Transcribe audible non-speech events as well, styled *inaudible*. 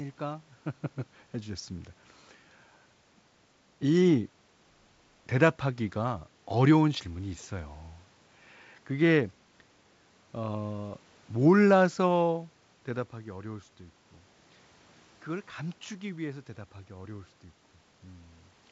아닐까 *laughs* 해주셨습니다. 이 대답하기가 어려운 질문이 있어요. 그게 어 몰라서 대답하기 어려울 수도 있고 그걸 감추기 위해서 대답하기 어려울 수도 있고. 음.